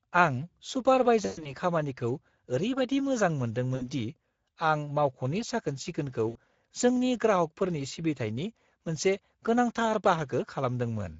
आं सुपारवाइजारनि खामानिखौ ओरैबादि मोजां मोनदोंमोन दि आं मावख'नि साखोन-सिखोनखौ जोंनि ग्राहकफोरनि सिबिथायनि मोनसे गोनांथार बाहागो खालामदोंमोन।